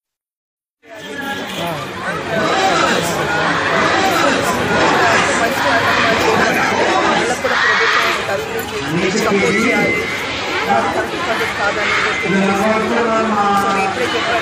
పడుతున్నారు correct project కాదని so ఇప్పుడే చెప్పారు